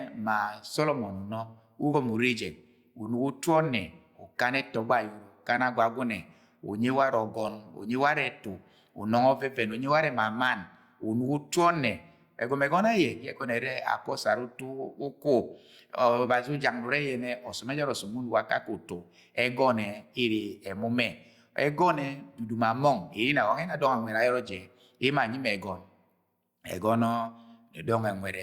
ma solomo unoh ugọmọ ure jẹ unugo utu onnẹ ukana ẹtọgbọ ayọrọ ukana Agwagune unyi ware ọgọn, unyi ware ẹtu unọng ọvẹvẹn unyi ware ma mann unugo utu ọnnẹ. Egomo ẹgọne ayek ye ẹgọno ẹrẹ ake usare utu ukwu, obazi ujak ure yẹnẹ ọsọm ẹjara ọsọm wẹ unugo akake utu, egọn ẹ ere emumẹ Ẹgọnẹ dudu ma mọng ere inang wa nwẹ ẹna ma dọna anwed ayọrọ je emo anyi mọ ẹgọn ẹgọnọ dọng nwed